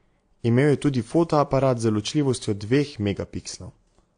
Imel je tudi fotoaparat z ločljivostjo dveh megapikslov.